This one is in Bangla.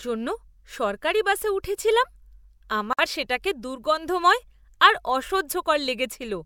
জন্য সরকারী বাসে উঠেছিলাম, আমার সেটাকে দুর্গন্ধময় আর অসহ্যকর লেগেছিল!